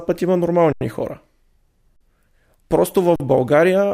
запад има нормални хора. Просто в България